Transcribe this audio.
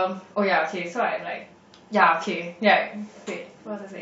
um oh yeah okay so I like yeah okay ya k wait what was i